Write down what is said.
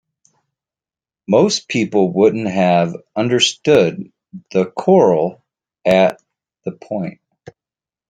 Most people wouldn't have understood the Coral at that point.